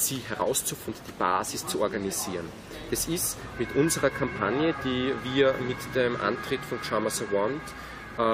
sie herauszufordern und die Basis zu organisieren. Das ist mit unserer Kampagne, die wir mit dem Antritt von Chama Sawant